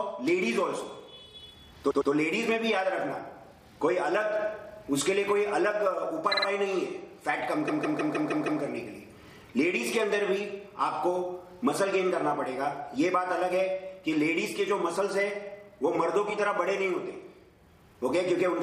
For ladies also तो ladies में भी याद रखना कोई अलग उसके लिए कोई अलग उपाय नहीं है फैट कम करने के लिए लेडीज़ के अंदर भी आपको मसल गेन करना पड़ेगा ये बात अलग है कि लेडीज़ के जो मसल्स हैं वो मर्दों की तरह बड़े नहीं होते ओके okay? क्योंकि उनके